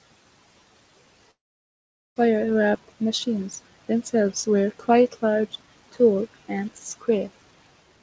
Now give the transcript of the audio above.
wire wrap machines themselves were quite large, tall and square.